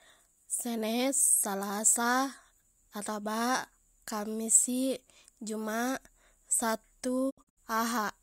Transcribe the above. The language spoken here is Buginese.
Senen salasa arabaq kammisiq jumaq sattu ahaq